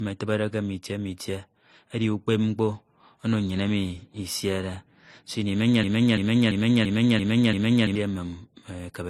emi etibede ke mme itie mm'itie edi ukpep mkpo Ono nnyin emi inside do ini mmenyeneke ndisie mme ekebe